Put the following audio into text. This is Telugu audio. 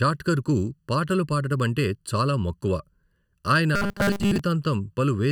జాట్కర్‌కు పాటలు పాడడమంటే చాలా మక్కువ, అయిన తన జీవితాంతం పలు